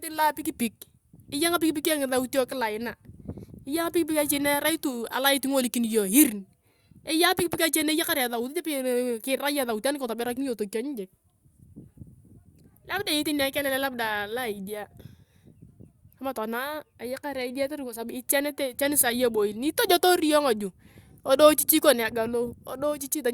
loa pikipik, eyaa ngapikio ngisautio kila aina, eyeia apikpik ache na arai alait tu alait ingolikini iyong irrr! Eyei apik pik ache na eyakar esaut napei kira iyong esaut anikalonon, toberakin iyong tokieny jik. labda eyei tani ekelele labda loa aidia, kotere ayakar ayong idia kotere ichanete ichani tokoma, eboil nikitojoori iyong ngaju kona ekalou,